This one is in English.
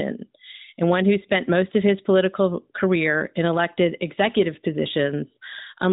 and one who spent most of his political career in elected executive positions,